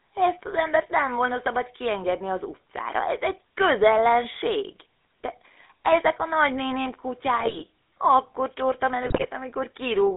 Ezt az embert nem volna szabad kiengedni az utcára, ez egy közellenség. De ezek a nagynéném kutyái, akkor csortam el őket, amikor